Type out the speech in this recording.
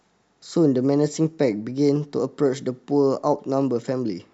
soon the menacing pack began to approach the poor outnumber family